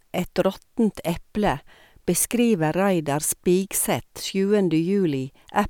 "Et råttent eple" beskriver Reidar Spigseth 7. juli